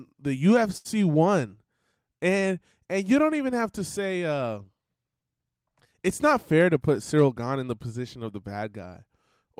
the UFC won. And and you don't even have to say uh it's not fair to put Ciryl Gane in the position of the bad guy